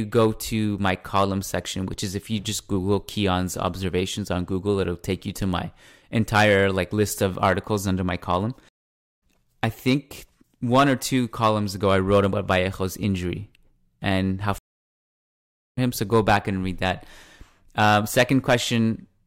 go to my column section, which is if you just Google Kiyan's observations on Google, it'll take you to my entire like list of articles under my column. I think one or two columns ago, I wrote about Vallejo's injury and how him. So go back and read that. Uh, second question,